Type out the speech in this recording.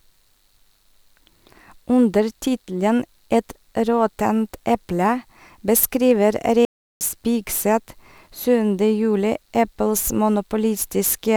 Under tittelen «Et råttent eple» beskriver Spigseth 7. juli Apples monopolistiske